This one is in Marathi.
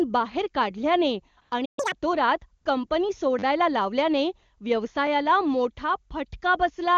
बाहेर काढल्याने आणि रातोरात कंपनी सोडायला लावल्याने व्यवसायाला मोठा फटका बसला.